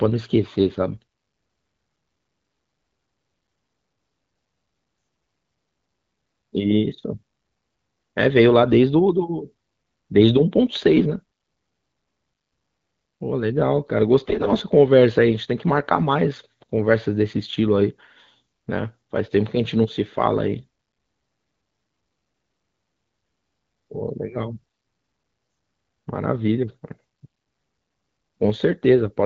pra não esquecer, sabe? Isso. É, veio lá desde o do, desde o 1.6, né? Pô, legal, cara. Gostei da nossa conversa aí. A gente tem que marcar mais conversas desse estilo aí, né? Faz tempo que a gente não se fala aí. Pô, legal. Maravilha. Com certeza. Pode